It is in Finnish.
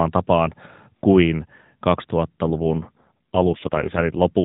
tapaan kuin 2000-luvun alussa tai ysärin lopussa